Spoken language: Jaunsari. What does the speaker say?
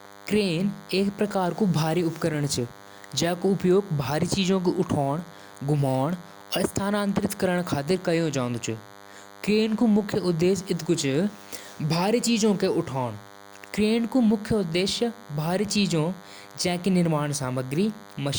Washing machine एक machine होली जैं म कपड़ा धोणु बहुत आसान होलु। यो मशीन म कपड़ा और पानी सँग साबुन डालदु। मशीन अंदर घूमण वालु ड्रम कपड़ा घुमादु और धुलाई करदु। बाद म यो पानी